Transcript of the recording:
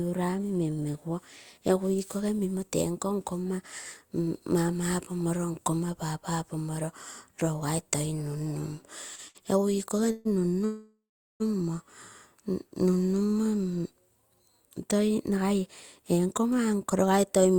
urami mem menguo. Egu ikoo mimo tenko nkoma mama pomoro, nkoma papa pomoro leugai toi nun-nun, egu igikoge nun numo toi nagai ee nkoma uncle gai